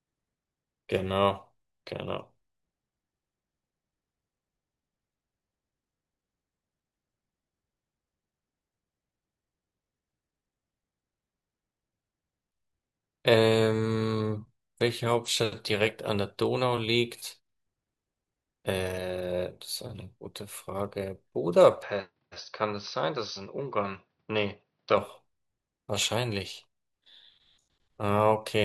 Genau, genau. Ähm, welche Hauptstadt direkt an der Donau liegt? Äh, das ist eine gute Frage. Budapest, kann es sein? Das ist in Ungarn. Nee, doch, wahrscheinlich. Ah, okay,